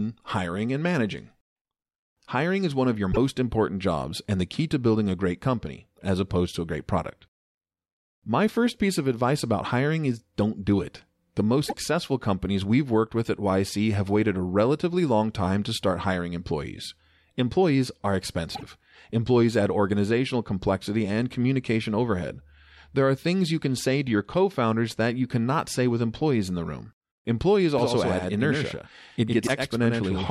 Hiring, and Managing. Hiring is one of your most important jobs and the key to building a great company, as opposed to a great product. My first piece of advice about hiring is don't do it. The most successful companies we've worked with at YC have waited a relatively long time to start hiring employees. Employees are expensive. Employees add organizational complexity and communication overhead. There are things you can say to your co founders that you cannot say with employees in the room. Employees also add inertia. It gets exponentially